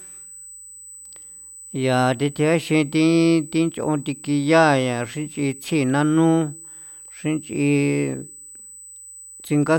yaa thi thaxithi thi thi nch'on thekiya yaa xra nch'i tsinanu xrin nch'ii tsingaji